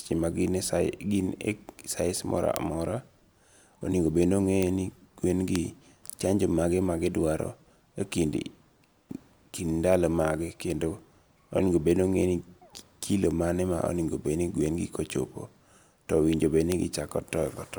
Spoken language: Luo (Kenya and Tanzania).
seche maginie sais mora mora, to onigo bed ni ongeye ni gwen gi chanjo mane magidwaro e kind kind ndalo mage kendo onigo bed ni onge ni kilo mane ma onigo be ni gweni ochopo to onigo bedni gichako toko